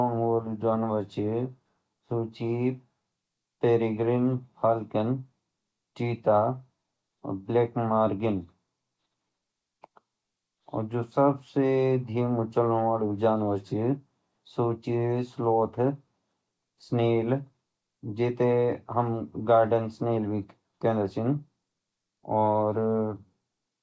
जानवर चे सो च चीता और जो सबसे स्लो जानवर ची वो ची